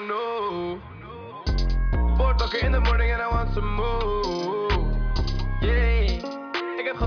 wakker in de morning en I want some more. Yeah, ik heb God